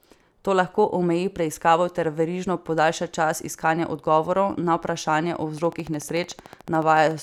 To lahko omeji preiskavo ter verižno podaljša čas iskanja odgovorov na vprašanja o vzrokih nesreč, navaja